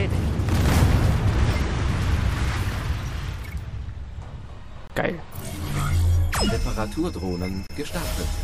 Geil. Reparaturdrohnen gestartet.